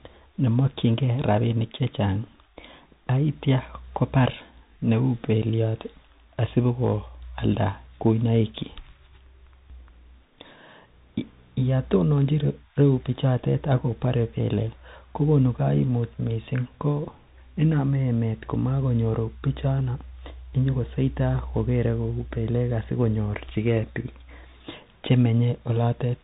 nemokyingee rapinik chechang ak itya kobar neu beliot asibokoalda kuinoik kyik. Yetononji ireu bichotet ak kobore belek ko konu koimut missing inome emet komokonyoru bichono nyokosoitoo nyokolere belek asikonyorchigee biik chemenye olotet